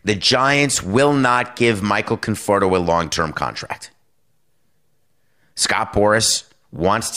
The Giants will not give Michael Conforto a long term contract. Scott Boras wants to